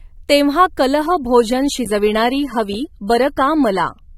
तेव्हा कलहभोजन शिजविणारी हवी बर का मला